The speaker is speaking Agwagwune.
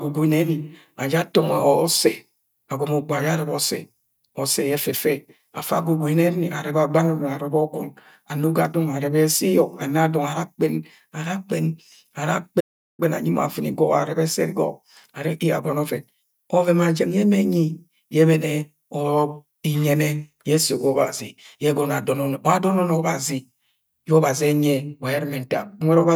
agogoi nẹni. Aja ato̱ngọ ọsẹ. Agọmọ ukpuaga aja arẹbẹ osẹ. Ọsẹ yẹ ẹfẹfẹ, afa agogoi neni, arẹbẹ agbai ininọi or arẹbẹ ọgw̵in ano ga dọng. Arẹbẹ ẹsi iyọk ano ga dọng ara akpẹn ikpẹn anyi mọ, av̵ina igọgọi, arẹbe̱ serigo̱gọ arẹ ee! Agọnọ ọvẹn yẹ ovẹn ma jẹng ẹmẹ onyi ẹbẹne iyẹnẹ yẹ ẹsẹ ga ọbọk Ọbazi yẹ ẹgọnọ adọn ọnnẹ. Wa adọn Ọbazi yẹ Ọbazi ẹnyi ẹ, wa ayẹ ẹr̵ima ẹta. Nwẹd O̱bazi